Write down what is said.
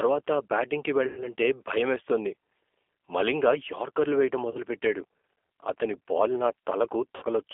తర్వాత బ్యాటింగ్‌కి వెళ్లాలంటే భయమేస్తోంది. మలింగ యార్కర్లు వేయడం మొదలుపెట్టాడు, అతని బాల్ నా తలకు తగిలొచ్చు.